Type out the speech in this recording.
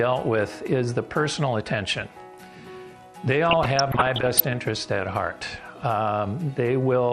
dealt with is the personal attention. They all have my best interest at heart. Um, they will